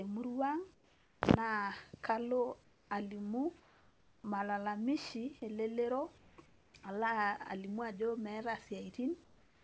temurua aang', naa kalo alimu malalamishi elelero, alo alimu ajo meeta isiatin,